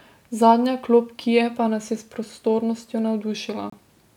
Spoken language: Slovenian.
Zadnja klop kie pa nas je s prostornostjo navdušila.